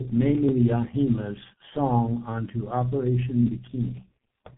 maimi yajima's song onto Operación Bikini.